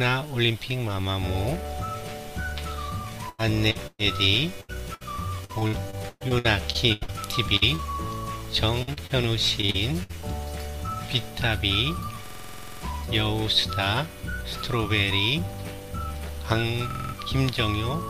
분화 올림픽 마마무 만렙데디 요나킴 TV 정현우 시인 비타비 여우수다 스트로베리 강 김정효